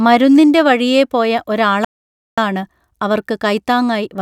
മരുന്നിൻറെ വഴിയേ പോയ ഒരാളാണ് അവർക്ക് കൈത്താങ്ങായി